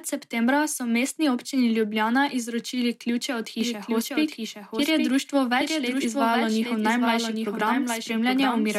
septembra so Mestni občini Ljubljana izročili ključe od hiše Hospic, kjer je društvo več let izvajalo njihov najmlajši program, spremljanje